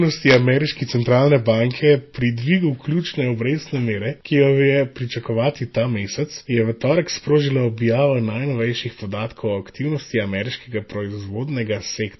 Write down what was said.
ameriške centralne banke pri dvigu ključne obrestne mere, ki jo je pričakovati ta mesec, je v torek sprožila objava najnovejših podatkov o aktivnosti ameriškega proizvodnega